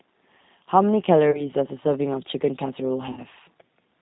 How Many Calories Does A Serving of Chicken Casserole Have